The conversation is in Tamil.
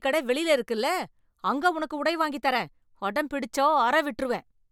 கட வெளில இருக்குல்ல, அங்க உனக்கு உடை வாங்கித் தரேன். அடம் பிடிச்சா அற விட்ருவேன்.